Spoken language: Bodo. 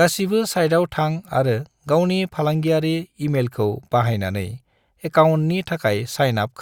गासिबो साइटआव थां आरो गावनि फालांगियारि ईमेलखौ बाहायनानै ऐकाअन्टनि थाखाय साइन आप